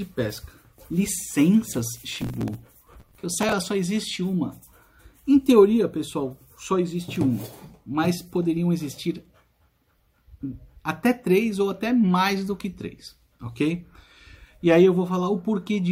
de pesca. Licenças, Shibu. Que eu saiba, só existe uma. Em teoria, pessoal, só existe uma. Mas poderiam existir até três ou até mais do que três, ok? E aí eu vou falar o porquê